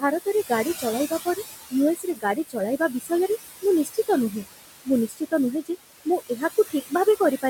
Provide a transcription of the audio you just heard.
ଭାରତରେ ଗାଡ଼ି ଚଳାଇବା ପରେ ୟୁ.ଏସ୍.ରେ ଗାଡ଼ି ଚଳାଇବା ବିଷୟରେ ମୁଁ ନିଶ୍ଚିତ ନୁହେଁ। ମୁଁ ନିଶ୍ଚିତ ନୁହେଁ ଯେ ମୁଁ ଏହାକୁ ଠିକ୍ ଭାବେ କରିପାରିବି।